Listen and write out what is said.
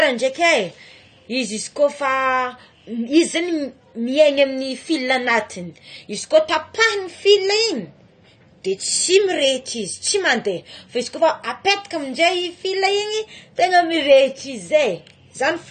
ndreky é izy ko fa izy zegny miaigna amign'ny fil anatigny izy koa tampahigny fil igny de tsy mirehitra izy tsy mandeha fa izy koa fa apetaka amign'izay igny fil igny tegna mirehitry izy zay é zagny